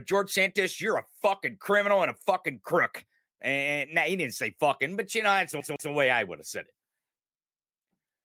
George Santos, you're a fucking criminal and a fucking crook. And now he didn't say fucking, but you know, that's the way I would have said it.